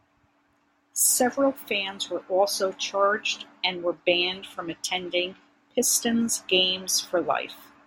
Several fans were also charged and were banned from attending Pistons games for life.